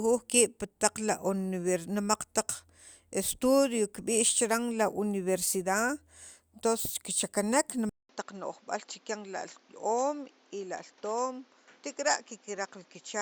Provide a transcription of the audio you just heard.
kiib' la oniver nemaq taq estudio kib'ix chiran la universidad tons kichakanek nemaq taq no'jb'al chikyan li al oomy lal toom tik'ira' kikraq kichaak